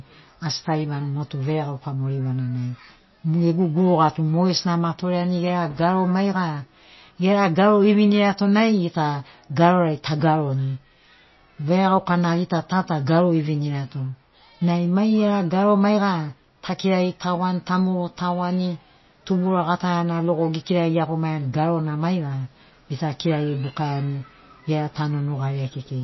asi taribani motu veregaukana mo ribana nai mo gegu guruga tu mogesina ama toreani gera garo maiga gera garo evinirato nai gita garorai tagaroni veregaukana gita ta ta na garo evinirato nai mai gera garo maiga takiraritagoani tamurutagoani tubura gatarana logo ekirari iagomani garona maiga bita kirari bukaiani gera tanu nugariai kekei